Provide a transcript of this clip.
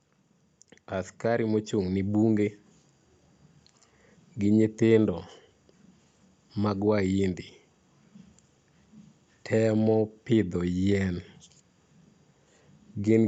,askari mochung'ni bunge gi nyithindo mag waindi temo pidho yien. Gin